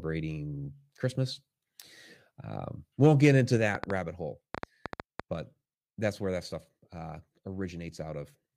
celebrating Christmas. Um, we won't get into that rabbit hole, but that's where that stuff uh, originates out of.